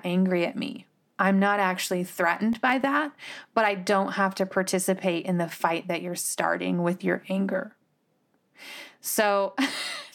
angry at me. I'm not actually threatened by that, but I don't have to participate in the fight that you're starting with your anger. So,